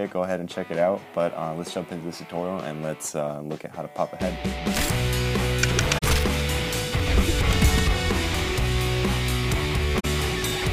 yet, go ahead and check it out. But uh, let's jump into this tutorial and let's uh, look at how to pop a head.